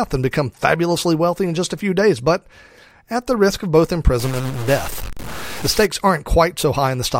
and become fabulously wealthy in just a few days, but at the risk of both imprisonment and death. The stakes aren't quite so high in the stock